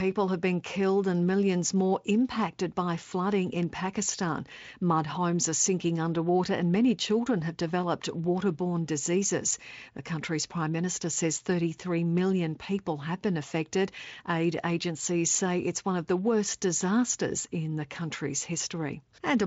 people have been killed and millions more impacted by flooding in Pakistan. Mud homes are sinking underwater and many children have developed waterborne diseases. The country's Prime Minister says 33 million people have been affected. Aid agencies say it's one of the worst disasters in the country's history. And a